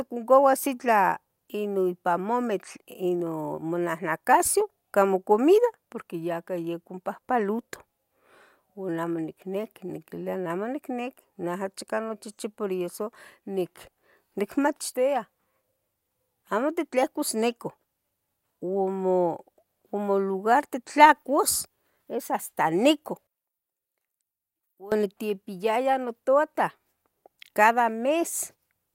itconcauas itla ipan momitl, inon monahnacasyoh ica mocomida porque ya con pahpalotoh uan amo nicniqui, niquiluia nah amo nicniqui noachca inchichci puro yeso nicmachtia, amo titlehcos nica u mo u molugar titlehcos titlehcos es hasta nicu. Oniquipiaya nototah cada mes